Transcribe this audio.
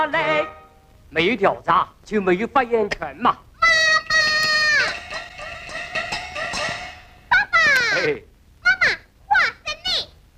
来。没有调查就没有发言权嘛。